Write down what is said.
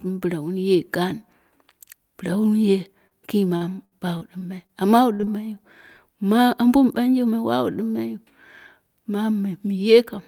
ɗɨm ɓila wunye gaan, bɨla wun ye ki manu, bawu ɗɨmmai amm wawu ɗɨmmaiyu, ma ambo mɨ ɓanje wawu ɗɨmmaiyiu mamu kam